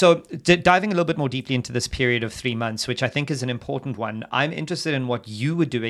So, d- diving a little bit more deeply into this period of three months, which I think is an important one, I'm interested in what you were doing